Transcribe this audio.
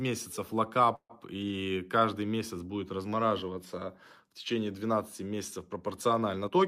месяцев локап, и каждый месяц будет размораживаться в течение 12 месяцев пропорционально